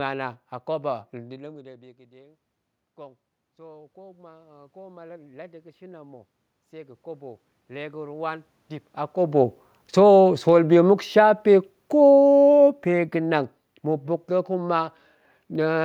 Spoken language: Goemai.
muan a, a kobo, nda ɗegə de bi ga̱ɗe nƙong so ko kuma koma la a dega shin amma tse ga̱ kobo, lee ga̱n rwan dip a kobo, so sool bi muk cepe, ko pe ga̱nang muk buk ko kuma